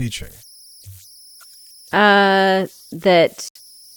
teaching? Uh, that